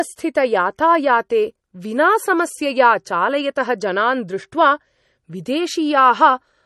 अव्यवस्थितयातायाते विना समस्यया चालयतः जनान् दृष्ट्वा विदेशीयाः